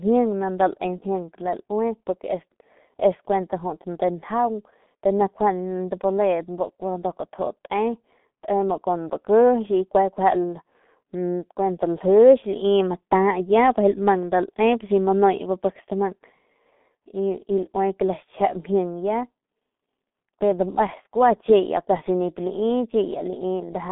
mjing ni kle laui es kuen de njaung y te biu kun bakix y kuent ljix y chiñi ya me ya lai